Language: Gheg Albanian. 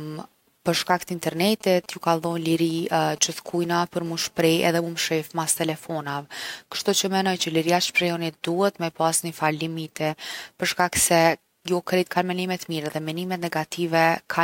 për shkak t’internetit ju ka dhon liri gjithkujna për mu shpreh edhe mu mshef mas telefonave. Kshtuqe menoj që liria e t’shprehunit duhet me pas nifar limiti për shkak se jo krejt kan menime t’mirë edhe menimet negative kan